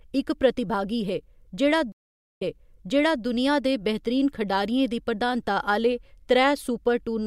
इक प्रतिभागी हे, जेह्‌‌ड़ा दुनिया दे बेहतरीन खढारियें दी प्रधानता आह्‌‌‌ले त्रै सुपर